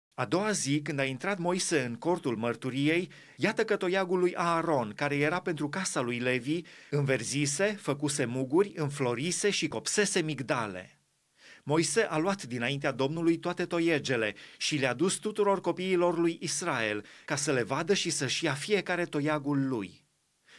A doua zi, când a intrat Moise în cortul mărturiei, iată că toiagul lui Aaron, care era pentru casa lui Levi, înverzise, făcuse muguri, înflorise și copsese migdale. Moise a luat dinaintea Domnului toate toiegele și le-a dus tuturor copiilor lui Israel, ca să le vadă și să-și ia fiecare toiagul lui.